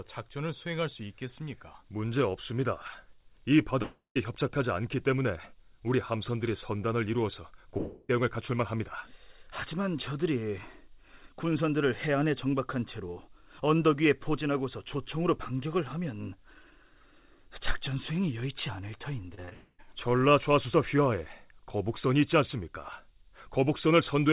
작전을 수행할 수 있겠습니까? 문제 없습니다. 이 바다의 협착하지 않기 때문에 우리 함선들이 선단을 이루어서 대응을 갖출만 합니다. 하지만 저들이 군선들을 해안에 정박한 채로 언덕 위에 포진하고서 조총으로 반격을 하면 작전 수행이 여의치 않을 터인데 전라 좌수사 휘하에 거북선이 있지 않습니까? 거북선을 선두에